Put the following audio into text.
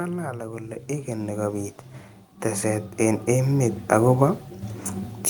Balala kole igeni kobit teset eng emet akobo